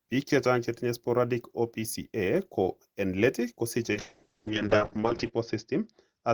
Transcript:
Pik chechang chetinye sporadic OPCA ko en let kosiche miondap multiple system